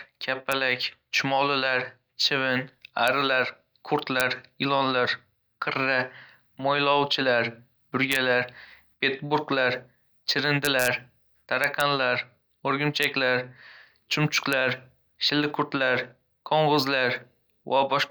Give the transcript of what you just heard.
kapalak, chumolilar, chivin, arilar, qoraqurt, ilonlar, qirra, mo‘ylovchilar, burgalar, bedbuglar, chirindilar, tarakanlar, o‘rgimchaklar, chumchuqlar, shilqimlar, qo‘ng‘izlar, boshqa